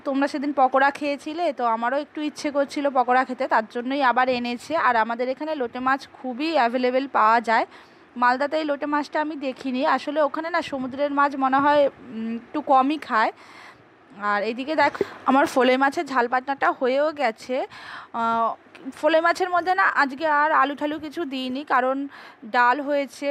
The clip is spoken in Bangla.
তোমরা সেদিন পকোড়া খেয়েছিলে তো আমারও একটু ইচ্ছে করছিল পকোড়া খেতে তার জন্যই আবার এনেছে আর আমাদের এখানে লোটে মাছ খুবই অ্যাভেলেবেল পাওয়া যায় মালদাতে এই লোটে মাছটা আমি দেখিনি আসলে ওখানে না সমুদ্রের মাছ মনে হয় একটু কমই খায় আর এদিকে দেখ আমার ফলে মাছের ঝাল হয়েও গেছে ফোলে মাছের মধ্যে না আজকে আর আলু ঠালু কিছু দিইনি কারণ ডাল হয়েছে